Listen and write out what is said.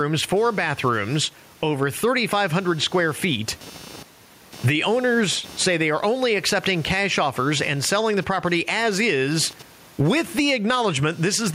four bathrooms, over thirty five hundred square feet. The owners say they are only accepting cash offers and selling the property as is, with the acknowledgement. This is